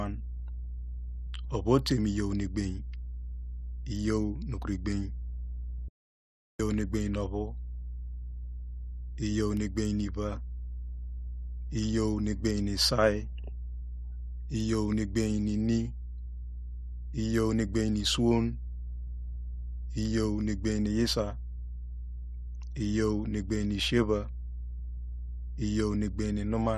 ovu ote mu iyow nu igbem iyow nukru igbem iyow nu egbem nu ovu iyow nu egbem nu iva iyow nu egbem nu isai iyow egbem nu ini iyow egbem nu iswon iyow nu egbem nu iyisa iyow nu egbem nu isheva iyow nu egbem nu inuman